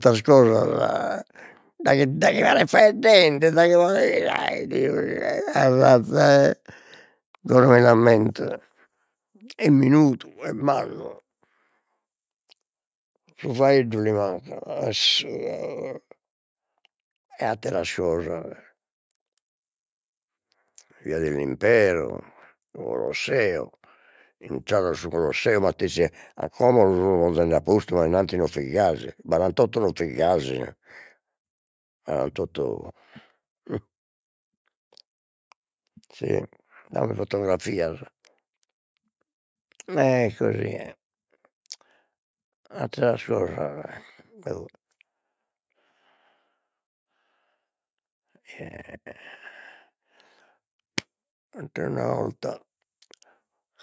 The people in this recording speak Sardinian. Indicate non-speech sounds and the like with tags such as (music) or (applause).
zertas cosas daghi daghi paret faeddende daghi (unintelligible) a razza 'e (unintelligible) ammento e minudu e (unintelligible) su faeddu li mancat essu ca e atteras cosas, via dell'Impero, su Colosseo, intrados a su Colosseo matessi, e a como lu sun ponzende a postu, ma innanti non fit gasi barantotto non fit gasi e, barantotto (unintelligible) fotografias, e così è atteras cosas. Bo' (laughs) atter'una 'olta